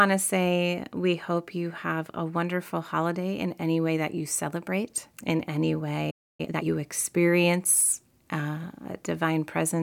want to say we hope you have a wonderful holiday in any way that you celebrate, in any way that you experience uh, divine presence